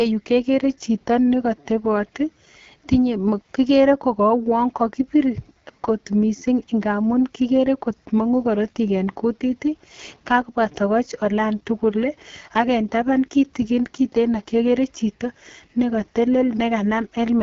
iyeyu kekere chito nekatebot ,kigere ko kauo kokakipir kot mising ngamun kikere komang'u korotik eng kutit, kapwa tokoch olandugul ak en taban kitigin kiteeno kekere chito nekatelel ne kanam